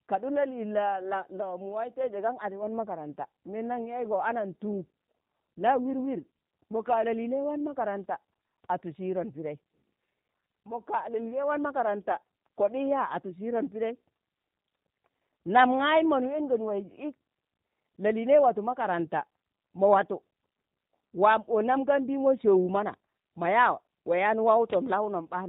kaɗun la lị la- la- la muwai teije gan adi wan makaranta, mbeendan yaigo ana tuug la wir wir mo ka̱a lalịinei wan makaranta atu sidon pidei, mo ka lalịinii wan makaranta kodi yạa atu sidon pidei. Nam gayum mon weengon waiz ik lalịinei watu makaranta mo wata waam onam ga pim waa se̱u̱ mana ma yaa waa yaan wau tom launom ɓaanu